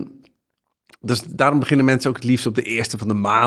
dus daarom beginnen mensen ook het liefst op de eerste van de maand